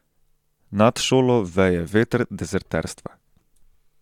Nad šolo veje veter dezerterstva.